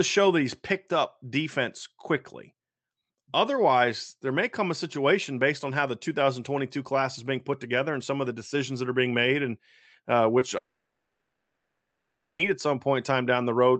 show that he's picked up defense quickly. Otherwise, there may come a situation based on how the 2022 class is being put together and some of the decisions that are being made, and uh, which need at some point in time down the road